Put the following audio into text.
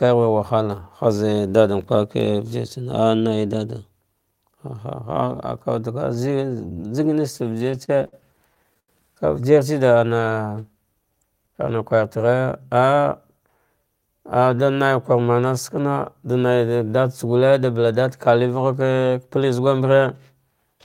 wahala le naidada ka haha kawude ze nga gineste ujirtse, ujirtse da ana anakwartarya ah da naikwama ste kama, da naiz dada tsa gafe ka kale vaghake, kapate zugumre